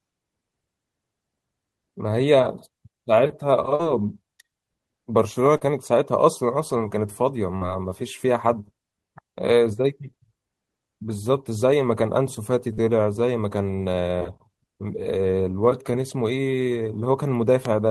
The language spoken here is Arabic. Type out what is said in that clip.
ما هي ساعتها اه برشلونه كانت ساعتها اصلا اصلا كانت فاضيه ما ما فيش فيها حد آه، ازاي بالظبط زي ما كان أنسو فاتي طلع زي ما كان آه، آه، الواد كان اسمه ايه اللي هو كان المدافع ده